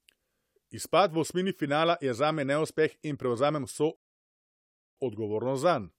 Izpad v osmini finala je zame neuspeh in prevzamem vso odgovornost zanj.